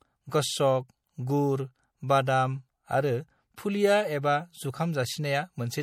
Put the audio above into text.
गच्छक, गुर, बादाम आरो फुलिया एबा जुखाम जासिनाया मोनसे